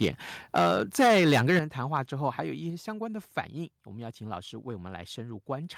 点。呃，在两个人谈话之后，还有一些相关的反应，我们要请老师为我们来深入观